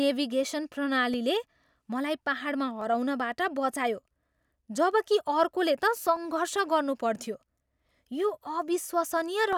Navigation प्रणालीले मलाई पाहाडमा हराउनबाट बचायो जबकि अर्कोले त सङ्घर्ष गर्नु पर्थ्यो। यो अविश्वसनीय